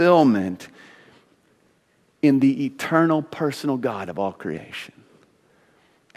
fulfillment in the eternal personal God of all creation.